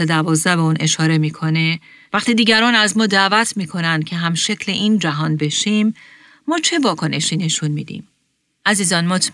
دوازده به اون اشاره میکنه وقتی دیگران از ما دعوت میکنند که هم شکل این جهان بشیم ما چه واکنشی نشون میدیم عزیزان مطمئن